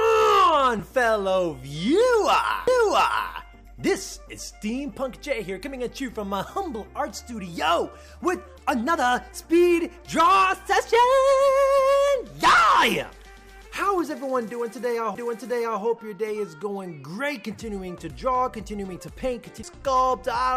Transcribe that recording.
on, fellow viewer? This is Steampunk J here, coming at you from my humble art studio with another speed draw session! Yeah! How is everyone doing today? I hope your day is going great. Continuing to draw, continuing to paint, continue sculpt. I